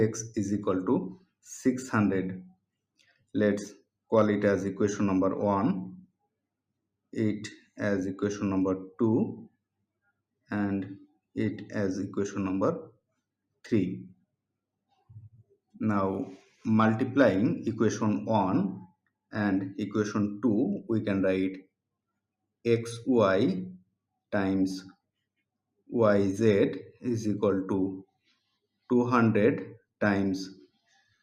is equal to 600. Let's call it as equation number 1, it as equation number 2 and it as equation number 3. Now multiplying equation 1 and equation 2 we can write xy times yz is equal to 200 times